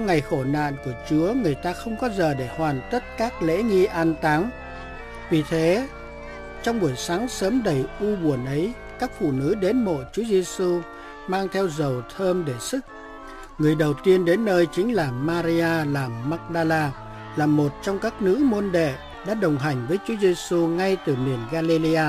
ngày khổ nạn của Chúa người ta không có giờ để hoàn tất các lễ nghi an táng. Vì thế, trong buổi sáng sớm đầy u buồn ấy, các phụ nữ đến mộ Chúa Giêsu mang theo dầu thơm để sức. Người đầu tiên đến nơi chính là Maria làm Magdala, là một trong các nữ môn đệ đã đồng hành với Chúa Giêsu ngay từ miền Galilea,